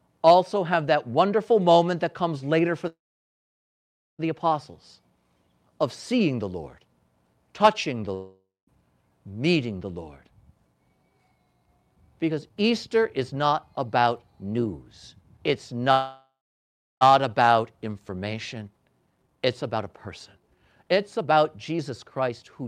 also have that wonderful moment that comes later for the apostles of seeing the Lord, touching the meeting the Lord. Because Easter is not about news. It's not about information, it's about a person. It's about Jesus Christ, who